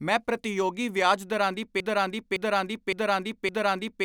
ਮੈਂ ਪ੍ਰਤੀਯੋਗੀ ਵਿਆਜ ਦਰਾਂ ਦੀ ਨਾਰਾਜ਼